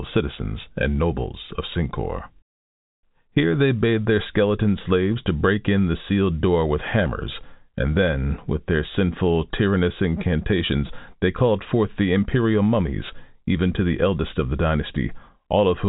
citizens and nobles of Cincor. Here they bade their skeleton slaves to break in the sealed door with hammers, and then, with their sinful, tyrannous incantations, they called forth the imperial mummies, even to the eldest of the dynasty, all of